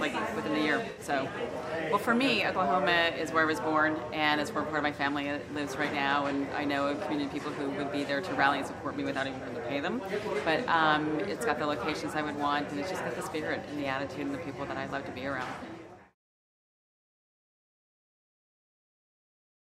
like within a year. So, well, for me, Oklahoma is where I was born, and it's where part of my family lives right now, and I know a community of people who would be there to rally and support me without even pay them. But um, it's got the locations I would want, and it's just got the spirit and the attitude and the people that I'd love to be around.